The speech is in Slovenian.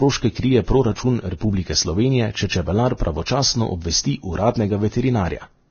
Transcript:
stroške krije proračun Republike Slovenije, če čebelar pravočasno obvesti uradnega veterinarja'.